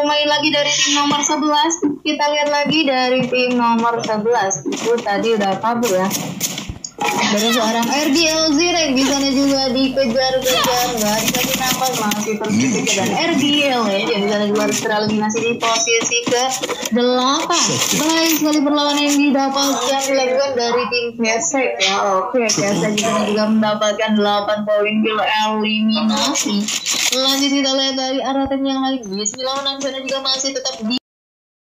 pemain lagi dari tim nomor 11 kita lihat lagi dari tim nomor 11 itu tadi udah kabur ya dari seorang RDL Zirek di sana juga dikejar-kejar nggak dikasih nama masih terus dikejar dan RDL ya di sana juga harus tereliminasi di posisi ke delapan baik sekali perlawanan yang didapatkan dilakukan dari tim Kesek ya oke Kesek di sana juga mendapatkan delapan poin di eliminasi lanjut kita lihat dari arah tim yang lain Bismillah sana juga masih tetap di